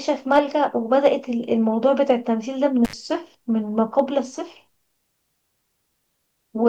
في ملجأ وبدأت ال- الموضوع بتاع التمثيل ده من الصفر من ما قبل الصفر و...